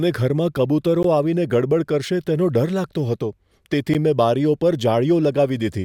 મને ઘરમાં કબૂતરો આવીને ગડબડ કરશે તેનો ડર લાગતો હતો, તેથી મેં બારીઓ પર જાળીઓ લગાવી દીધી.